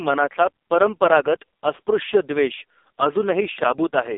मनाचा परंपरागत अस्पृश्यद्वेष अजूनही शाबूत आहे.